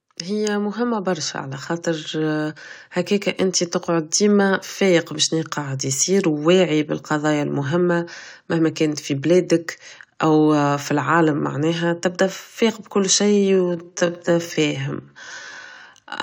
هي مهمة برشا على خاطر هكاك انت تقعد ديما فايق بشنية قاعد يصر و واعي بالقضايا المهمة مهما كانت في بلادك او في العالم معناها تبدا تفيق ب كل شي و تبدا فيهم